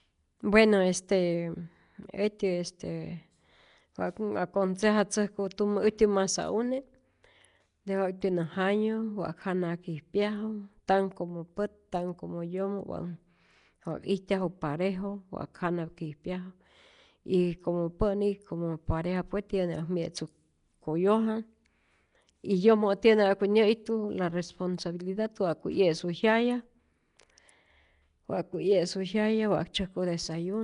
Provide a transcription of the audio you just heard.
Bueno este äjtyä este wa'kun aconsejatzäjku tumä äjtyä masa'une, wa'tyä näjayu wa'k jana kijpyaju tan como pät tan como yomo, wa wa ijtyaju parejo, wak jana kijpyaju y como pä'ni como pareja pues tiene wa mye'tzu koyoja y yomo' tiene wa'ku nyä'ijtu la responsabilidad que wa'ku 'yesu jyaya, wa'ku 'yesu jyaya, wa tzäjku desayuno,